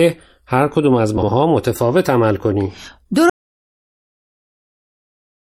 هر کدوم از ماها متفاوت عمل کنیم درسته باشه